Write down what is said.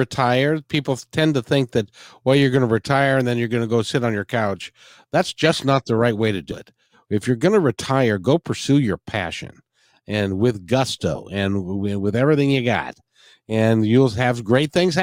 retire, people tend to think that well, you're going to retire and then you're going to go sit on your couch. That's just not the right way to do it. If you're going to retire, go pursue your passion and with gusto and with everything you got, and you'll have great things